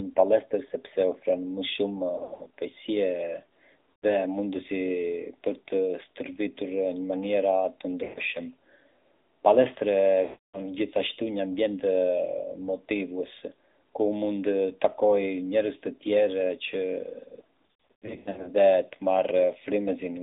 në palestër sepse ofron më shumë pajisje dhe mundësi për të stërvitur në mënyra të ndryshme. Palestre gjithashtu një ambient motivues, ku mund të takoj njerëz të tjerë që stërviten dhe të marrë frymëzim